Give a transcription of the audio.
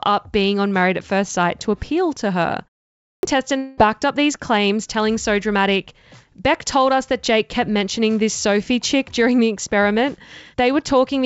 up being on Married at First Sight to appeal to her. contestant backed up these claims, telling So Dramatic, Bec told us that Jake kept mentioning this Sophie chick during the experiment. They were talking